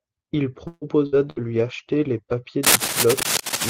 Il proposa de lui acheter les papiers du pilote, mais